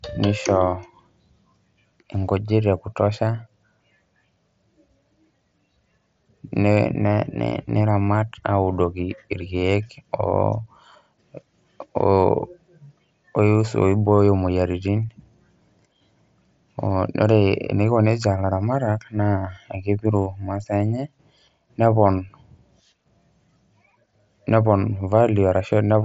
nisho nkujit niramat audoki irekeek oibooyo moyiaritin. Ore teniko nejia laramatak, naa kepiru masaa enye neponu